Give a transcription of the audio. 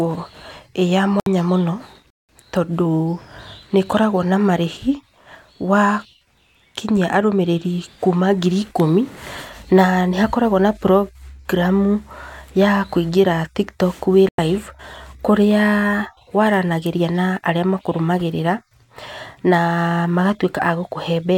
ĩĩ ya mwanya mũno tondũ nĩ ĩkoragwo na marĩhi wakinyia arũmĩrĩri kuma ngiri ikũmi. Na nĩ hakoragwo na program ya kũingĩra Tiktok wĩ live, kũrĩa waranagĩrĩria na arĩa makũrũmagĩrĩa, na magatwĩka a gũkũhe